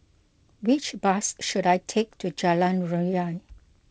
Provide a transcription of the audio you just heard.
which bus should I take to Jalan Ria